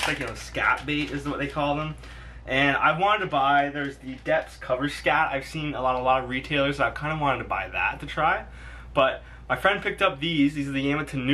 you know, scat bait is what they call them. And I wanted to buy, there's the Deps Cover Scat. I've seen a lot, a lot of retailers, that I kind of wanted to buy that to try. But my friend picked up these, these are the Yamatanuki,